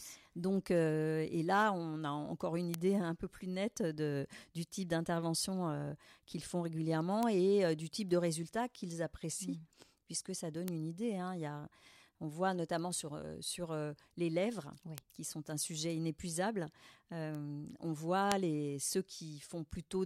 Donc, et là, on a encore une idée un peu plus nette de, du type d'intervention qu'ils font régulièrement et du type de résultats qu'ils apprécient, mm. puisque ça donne une idée. Hein. Il y a on voit notamment sur, euh, sur euh, les lèvres, qui sont un sujet inépuisable. Euh, on voit les, ceux qui font plutôt